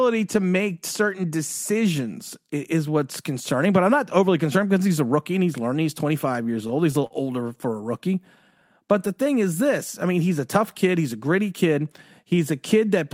to make certain decisions is what's concerning. But I'm not overly concerned because he's a rookie and he's learning. He's 25 years old. He's a little older for a rookie. But the thing is this I mean, he's a tough kid. He's a gritty kid. He's a kid that